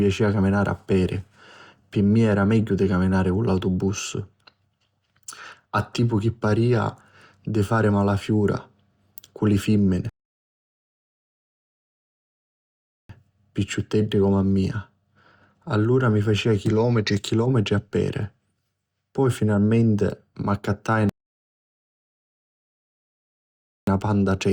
piacia caminari a peri, pi mia era megghiu di pigghiari l'autubussu. Attipu chi paria di fari malafiura cu li fimmini picciutteddi comu a mia. Allura mi facia chilometri e chilometri a peri. Poi finalmenti m'accattai la Panda